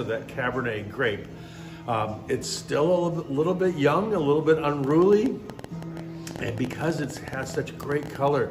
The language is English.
of that Cabernet grape. Um, it's still a little bit, little bit young, a little bit unruly, and because it has such great color,